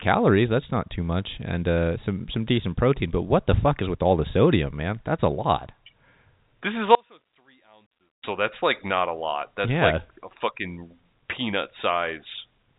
calories. That's not too much, and uh, some some decent protein. But what the fuck is with all the sodium, man? That's a lot. This is so that's like not a lot. That's yeah. like a fucking peanut size.